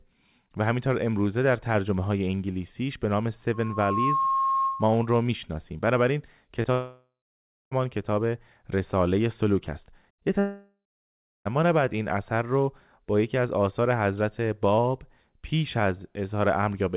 و همینطور امروزه در ترجمه های انگلیسیش به نام Seven Valleys ما اون رو میشناسیم بنابراین کتاب همان کتاب رساله سلوک است یه ما نباید این اثر رو با یکی از آثار حضرت باب پیش از اظهار امر یا